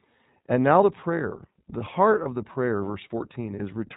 And now the prayer, the heart of the prayer, verse 14, is